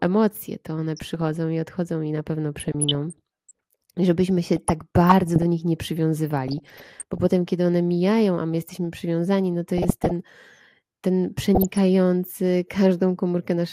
emocje, to one przychodzą i odchodzą i na pewno przeminą żebyśmy się tak bardzo do nich nie przywiązywali, bo potem, kiedy one mijają, a my jesteśmy przywiązani, no to jest ten, ten przenikający każdą komórkę